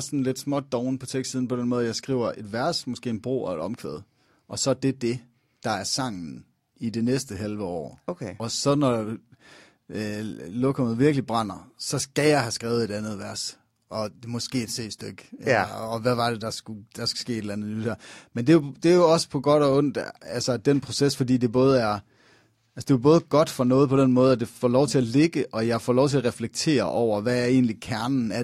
sådan lidt småt doven på tekstsiden på den måde, jeg skriver et vers, måske en bro og et omkvæd. Og så er det det, der er sangen i det næste halve år. Okay. Og så når øh, lokummet virkelig brænder, så skal jeg have skrevet et andet vers. Og det måske et C-stykke. Ja. Og hvad var det, der skulle, der skulle ske et eller andet nyt her. Men det er, jo, det er jo også på godt og ondt, altså den proces, fordi det både er Altså, det er jo både godt for noget på den måde, at det får lov til at ligge, og jeg får lov til at reflektere over, hvad er egentlig kernen af